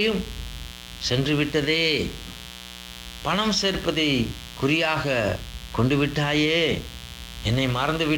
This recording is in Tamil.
சென்றுவிட்டதே பணம் சேர்ப்பதை குறியாக கொண்டு விட்டாயே என்னை மறந்து